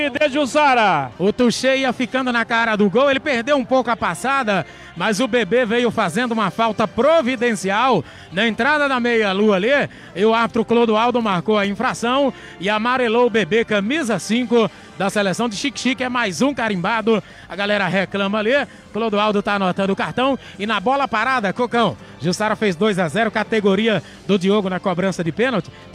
de Jussara. O Tuchê ia ficando na cara do gol, ele perdeu um pouco a passada, mas o bebê veio fazendo uma falta providencial na entrada da meia-lua ali. E o árbitro Clodoaldo marcou a infração e amarelou o bebê, camisa 5 da seleção de Chique Chique. É mais um carimbado. A galera reclama ali. Clodoaldo tá anotando o cartão. E na bola parada, Cocão. Jussara fez 2 a 0 categoria do Diogo na cobrança de pênalti.